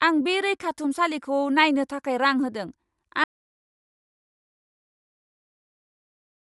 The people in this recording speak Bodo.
आं बे रैखाथुमसालिखौ नायनो थाखाय रां होदों,